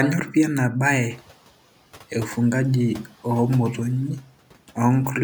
Kanyorie enabae cs ufugaji cs omotonyi onkurlen